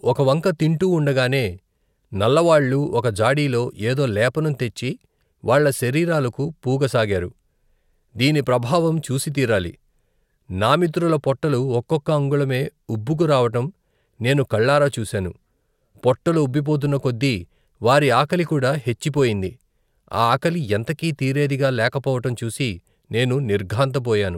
ఒకవంక తింటూ ఉండగానే నల్లవాళ్లు ఒకజాడీలో ఏదో లేపనం తెచ్చి వాళ్ల శరీరాలకు పూగసాగారు. దీని ప్రభావం చూసితీరాలి. నామిత్రుల పొట్టలు ఒక్కొక్క అంగుళమే ఉబ్బుకురావటం నేను కళ్ళారా చూశాను. పొట్టలు ఉబ్బిపోతున్న కొద్దీ వారి ఆకలికూడా హెచ్చిపోయింది. ఆ ఆకలి ఎంతకీ తీరేదిగా లేకపోవటం చూసి నేను నిర్ఘాంత పోయాను.